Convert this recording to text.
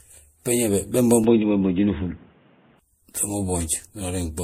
Bbéñe be, be mboonji boonjini húl, ubéñe wina riŋi